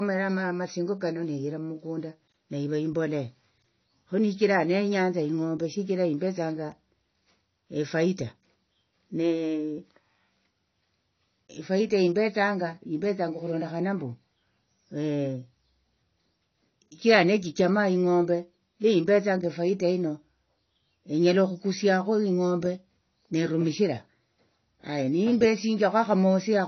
amasingo kano nehira mukunda neiva imboleya khonishichira neyanza shichira yimbetsanga efaita efaita yayimbetsanga yimbetsanga okhulondokhana mbu shichira nechichama ing'ombe liimbetsanga efaita yino enyala okhukusiakho ing'ombe nerumishira haya neimbesinjiakho akhamosi